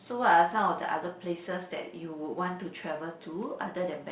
so what are some of the other places that you would want to travel to other than